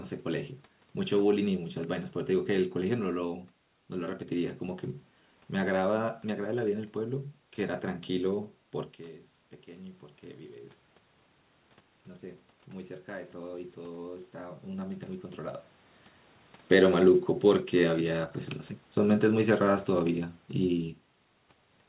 no sé, colegio, mucho bullying y muchas vainas, pero te digo que el colegio no lo, no lo repetiría, como que me agrada, me agrada la vida en el pueblo, que era tranquilo porque es pequeño y porque vives, no sé, muy cerca de todo y todo está en un ambiente muy controlado, pero maluco porque había, pues no sé, son mentes muy cerradas todavía